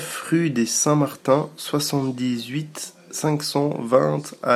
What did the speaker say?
rue des Saints Martin, soixante-dix-huit, cinq cent vingt à